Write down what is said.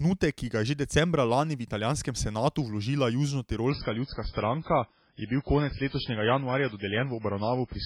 Osnutek, ki ga je že decembra lani v italijanskem senatu vložila Južnotirolska ljudska stranka, je bil konec letošnjega januarja dodeljen v obravnavo